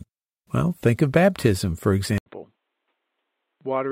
Well, think of baptism, for example. Water